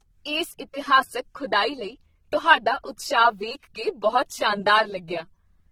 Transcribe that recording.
ਇਸ ਇਤਿਹਾਸਕ ਖੁਦਾਈ ਲਈ ਤੁਹਾਡਾ ਉਤਸ਼ਾਹ ਵੇਖ ਕੇ ਬਹੁਤ ਸ਼ਾਨਦਾਰ ਲੱਗਿਆ!